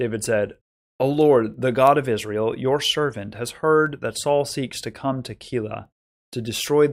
David said, O Lord, the God of Israel, your servant has heard that Saul seeks to come to Keilah to destroy the